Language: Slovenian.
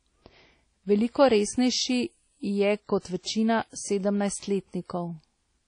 Veliko resnejši je kot večina sedemnajstletnikov.